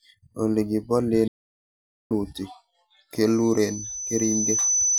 ole kibolen bolutik keluren keringet